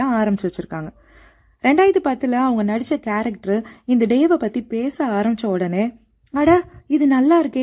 ஆரம்பிச்சு வச்சுருக்காங்க ரெண்டாயிரத்தி பத்தில் அவங்க நடித்த கேரக்டர் இந்த டேவை பற்றி பேச ஆரம்பித்த உடனே அட இது நல்லா இருக்கே